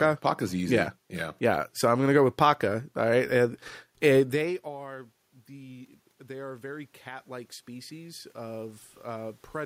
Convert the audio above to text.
Paka. Paka's easy. Yeah, yeah, yeah. So I'm gonna go with Paka. All right, and uh, they are the they are very cat-like species of uh,